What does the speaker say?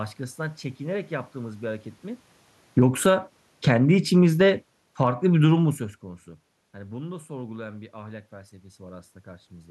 Başkasından çekinerek yaptığımız bir hareket mi? Yoksa kendi içimizde farklı bir durum mu söz konusu? Hani bunu da sorgulayan bir ahlak felsefesi var aslında karşımızda.